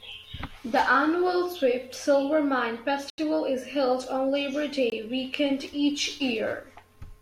The annual Swift Silver Mine Festival is held on Labor Day weekend each year.